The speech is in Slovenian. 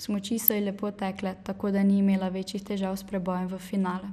Smuči so ji lepo tekle, tako da ni imela večjih težav s prebojem v finale.